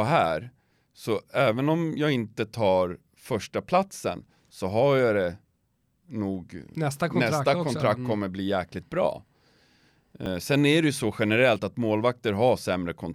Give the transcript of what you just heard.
här, så även om jag inte tar första platsen så har jag det nog nästa kontrakt, nästa kontrakt mm. kommer bli jäkligt bra. Eh, sen är det ju så generellt att målvakter har sämre